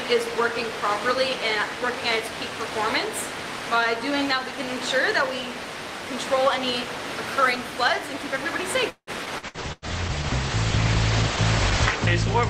is working properly and working at its peak performance. By doing that, we can ensure that we control any occurring floods and keep everybody safe. Okay, so what